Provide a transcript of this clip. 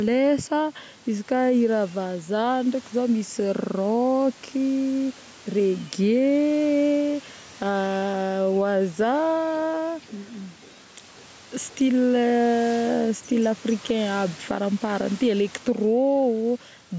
malesa iz'ka hira vazaha ndraiky zao misy rock yy reggeee wazza style style africain aby faramparagny ty électro,